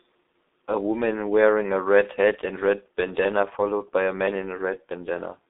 A woman wearing a red hat and red bandanna followed by a man in a red bandanna.